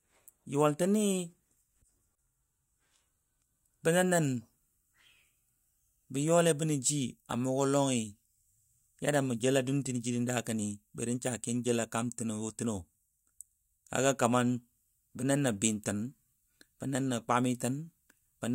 bə nə nam bə youle jəbɔji amʊgɔ lɔngi yadda mə jela du'n jinɔ dakəni bari sake jelamun tɨno kaga kamar bə nən nə bɨɨtən, bə nən nə kwami tɨn bə